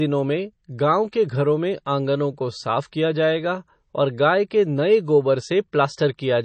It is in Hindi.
दिनों में, गाँव के घरों में आँगनों को साफ किया जाएगा और गाय के नए गोबर से प्लास्टर किया